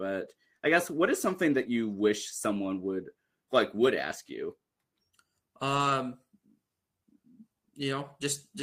But I guess what is something that you wish someone would like would ask you? Um you know, just